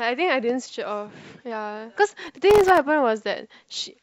like I think I didn't switch it off ya cause the thing is what happened was that she